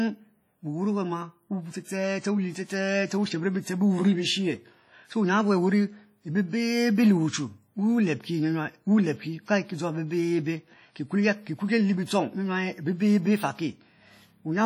wuwuor wamama wu lie ste ste ste wushebu ste wuwurue lie bishi e, so wuyuan abe wuri bebebe a wucha wulebki, kikul ke lie lie bicthong be bebe ifaki, wuyiam